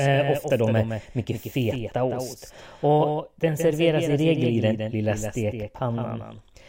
eh, ofta då med mycket fetaost. Och den serveras i regel i den lilla stekpannan.